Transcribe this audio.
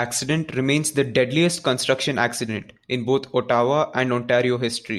accident remains the deadliest construction accident in both Ottawa and Ontario history.